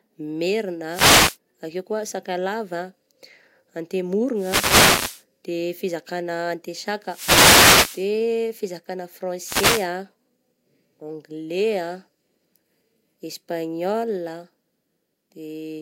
merina ah, akeo koa sakalava ah, antemorogna de fizakana antesaka, de fizakana français ah, angalais, espagnol ah, de